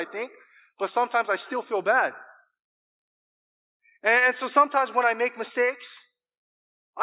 think, but sometimes I still feel bad. And, and so sometimes when I make mistakes, I